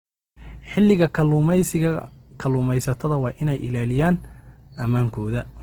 Xilliga kalluumeysiga, kalluumeysatada waa inay xaqiijiyaan ammaankooda.